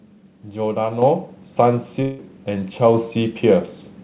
Giordano Sunsilk and Chelsea Peers